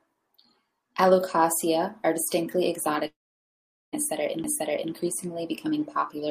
"Alocasia" are distinctly exotic plants that are increasingly becoming popular